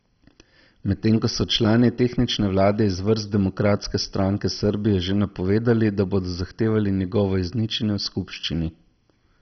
Medtem ko so člani tehnične vlade iz vrst Demokratske stranke Srbije že napovedali, da bodo zahtevali njegovo izničenje v skupščini.